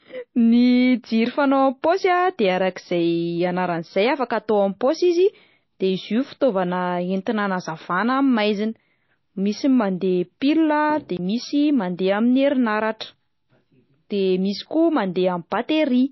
Ny jiro fanao am-paosy a de arak'izay anarany zay afaka atao am-paosy izy, de izy io fitaovana entina anazavana amin'ny maizina, misy ny mandeha pile a de misy mandeha amin'ny herinaratra, de misy koa mandeha amin'ny batery.